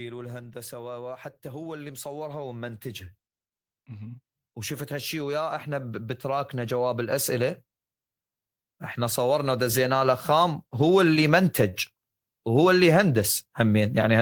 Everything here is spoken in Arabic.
والهندسه وحتى هو اللي مصورها ومنتجها وشفت هالشيء وياه احنا بتراكنا جواب الاسئله احنا صورنا ودزينا له خام هو اللي منتج وهو اللي هندس همين يعني